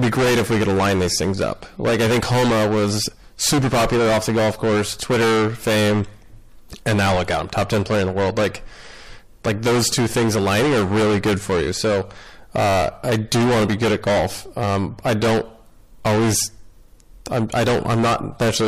be great if we could align these things up. Like I think Homa was super popular off the golf course, Twitter fame, and now look at him, top ten player in the world. Like, like those two things aligning are really good for you. So, uh, I do want to be good at golf. Um, I don't always. I'm. I don't. I'm not naturally